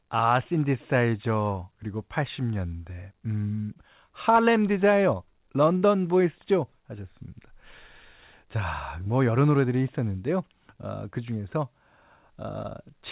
아, 신디사이저 그리고 80년대 음, 할렘 디자이어 런던 보이스죠 하셨습니다. 자, 뭐 여러 노래들이 있었는데요. 어, 그 중에서 어,